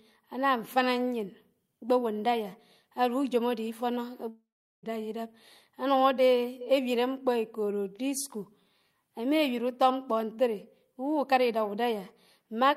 àná mfàná ñyién mkpáwò ñdáyà, álú újòm ádè ifónó ágwo dàyà idàb, ánúñ ádé éwirè mkpó ékóró disco, èmá éwirè úfó mkpí ñtéré, ùwúkárá idáb údáyá